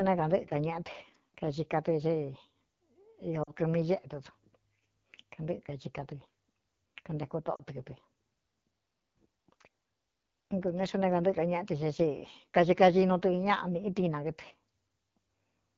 ne kāntɨꞌɨ kañéꞌé tɨ kaxika tɨ é i kɨmi éꞌe ta du kantɨꞌɨ kachika tɨ kantēku toꞌo tɨ kɨtɨnē so né kantɨꞌɨ ka ñéꞌé tɨ á i kacikainu ɨ ñaꞌa nī tína kɨɨ